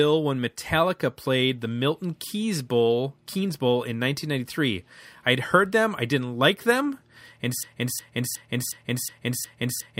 bill when Metallica played the Milton Keynes Bowl, Keynes Bowl in 1993. I'd heard them, I didn't like them, and seeing